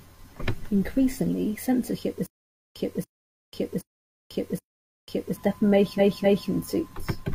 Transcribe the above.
Increasingly, censorship is defamation suits.